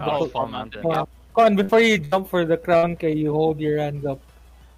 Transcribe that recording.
the oh, Fall Mountain. Uh, yeah. Con, before you jump for the crown, can you hold your hands up?